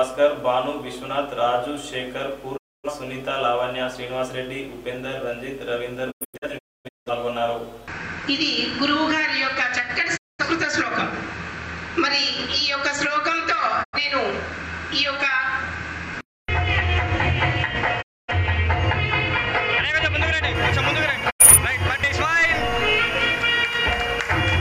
భాస్కర్ భాను విశ్వనాథ్ రాజు శేఖర్ పూర్ణిమ సునీత లావణ్య శ్రీనివాసరెడ్డి ఉపేందర్ రంజిత్ రవీందర్ విద్యార్థి విద్యార్థులు పాల్గొన్నారు ఇది గురువు గారి యొక్క చక్కటి సంస్కృత శ్లోకం మరి ఈ యొక్క శ్లోకంతో నేను ఈ యొక్క